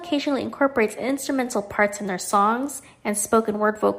occasionally incorporates instrumental parts in their songs and spoken word